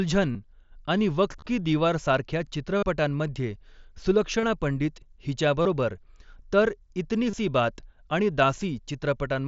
'उल्झन' आणि 'वक्त की दिवार'सारख्या चित्रपटांमध्ये सुलक्षणा पंडित हिच्याबरोबर, तर 'इतनी सी बात' आणि 'दासी' चित्रपटांमध्ये